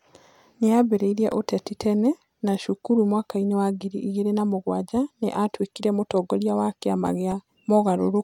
Nĩambĩrĩirie ũteti tene, na cukuru mwaka-inĩ wa ngiri igĩrĩ na mũgwanja nĩ atuĩkire mũtongoria wa kĩama gĩa mogarũrũku